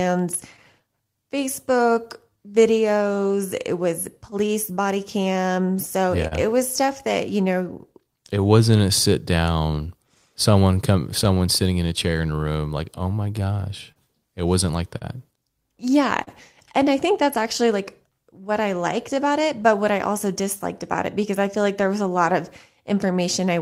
facebook videos it was police body cam so yeah. it was stuff that you know it wasn't a sit down someone come someone sitting in a chair in a room like oh my gosh it wasn't like that yeah and i think that's actually like what I liked about it, but what I also disliked about it because I feel like there was a lot of information I